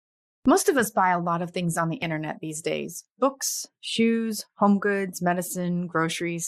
Most of us buy a lot of things on the internet these days books, shoes, home goods, medicine, groceries,